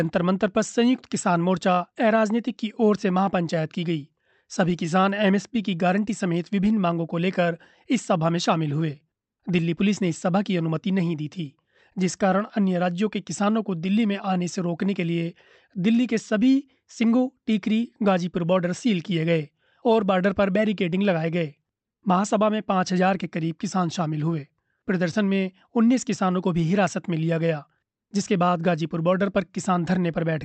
जंतर मंतर पर संयुक्त किसान मोर्चा अराजनीतिक की ओर से महापंचायत की गई सभी किसान एमएसपी की गारंटी समेत विभिन्न मांगों को लेकर इस सभा में शामिल हुए दिल्ली पुलिस ने इस सभा की अनुमति नहीं दी थी जिस कारण अन्य राज्यों के किसानों को दिल्ली में आने से रोकने के लिए दिल्ली के सभी सिंगो टीकरी गाजीपुर बॉर्डर सील किए गए और बॉर्डर पर बैरिकेडिंग लगाए गए महासभा में पाँच हजार के करीब किसान शामिल हुए प्रदर्शन में 19 किसानों को भी हिरासत में लिया गया जिसके बाद गाजीपुर बॉर्डर पर किसान धरने पर बैठ